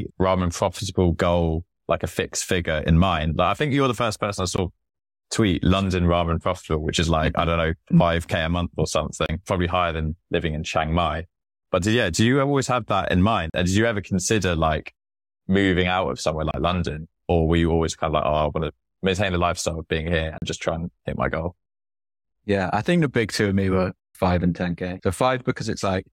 ramen profitable goal, like a fixed figure in mind? Like, I think you're the first person I saw tweet London ramen profitable, which is like, I don't know, 5K a month or something, probably higher than living in Chiang Mai. But did, yeah, do you always have that in mind? And did you ever consider like moving out of somewhere like London? Or were you always kind of like, oh, I want to maintain the lifestyle of being here and just try and hit my goal? Yeah, I think the big two of me were five and 10K. So five, because it's like,